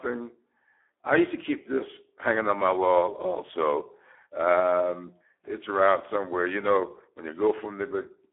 I used to keep this hanging on my wall also. Um, it's around somewhere. You know, when you go from the